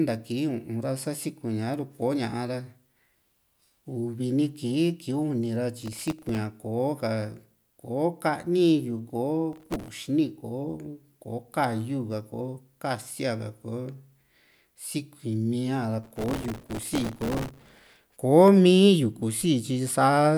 ntaa kii u´un sa sikui´n ña a´ru koña ra uvi ni kii kii uni ra tyi sikui´n ña kò´o ka ko ka´ni in yu ko kuu xini ko ko ka´yu ka ko kasí´a ka ko sikui´mia ra kò´o yuku sii ko ko´mii yuku sii tyi sa